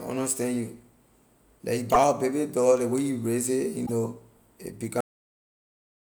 understand you like you buy a baby dog ley way you raise it you know it become